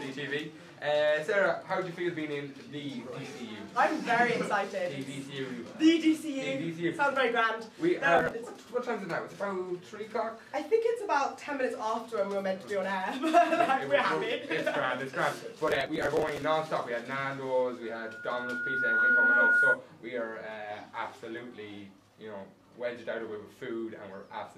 TV. Uh, Sarah, how do you feel being in the DCU? I'm very excited. the DCU. The DCU. DCU. Sounds very grand. We um, are. what time is it now? It's about three o'clock. I think it's about ten minutes after when we were meant to be on air. we're happy. It's grand. It's grand. But uh, we are going non-stop. We had Nando's, we had Domino's Pizza, everything coming up. So we are uh, absolutely you know, wedged out of it with food and were